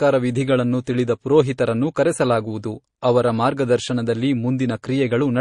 ವಿಧೀಗಳನ್ನು ತಿಳಿದ ಪುರೋಹಿತರನ್ನು ಕರೆಸಲಾಗುವದು ಅವರ ಮಾರ್ಗದರ್ಶನದಲ್ಲಿ ಮುಂದಿನ ಕ್ರಿಯೆಗಳು